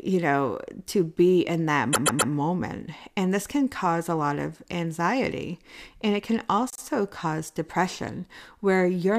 you know, to be in that moment. And this can cause a lot of anxiety. And it can also cause depression where you're